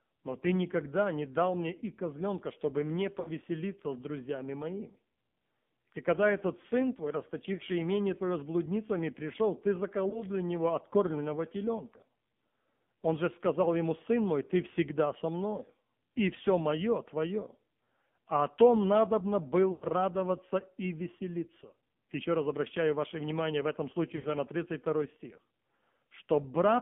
но ты никогда не дал мне и козленка, чтобы мне повеселиться с друзьями моими. И когда этот сын твой, расточивший имение твое с блудницами, пришел, ты заколол для него откормленного теленка. Он же сказал ему, сын мой, ты всегда со мною, и все мое твое. А о том надобно было радоваться и веселиться. Еще раз обращаю ваше внимание в этом случае уже на 32 стих. Что брат